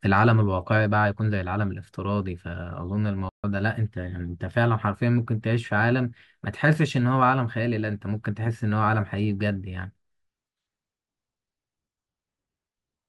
في العالم الواقعي بقى يكون زي العالم الافتراضي فاظن الموضوع ده لا انت يعني انت فعلا حرفيا ممكن تعيش في عالم ما تحسش ان هو عالم خيالي لا انت ممكن تحس ان هو عالم حقيقي بجد يعني